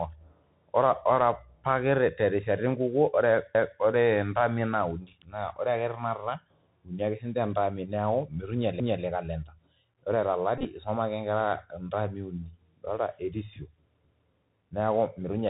aing'orr ore apa ake terishat enkukuo ore ntermi naa uni ore ake tanakata uni ake siinche intermi neeku itu inyiali kalenda, ore tolari isuma ake nkera intermi uni dolta erisio neeku itu inyiali